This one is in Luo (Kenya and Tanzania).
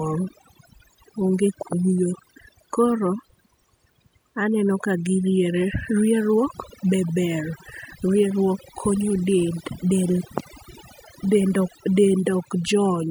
onge kuyo. Koro aneno ka giriere, rieruok be ber, rieruok konyo del, del ok jony